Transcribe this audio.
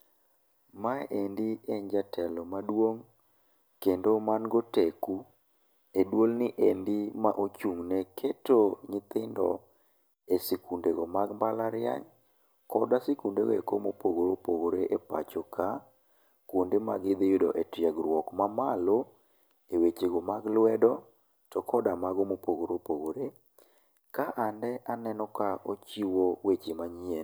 Maendi en jatelo maduong' kendo man goteku eduolno ma ochung' neketo nyithindo e sikundego mag mbalariany koda sikunde goeko mopogore opogore epachoka kuonde ma gidhi yude tiegruok mamalo ewechego mag lwedo to koda mago mopogore opogore. Ka endi aneno ka ochiwo weche manyien